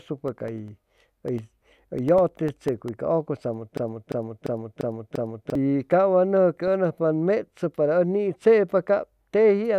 yaguiusucpa uy jiute tsecuy ucutsamd y ca wa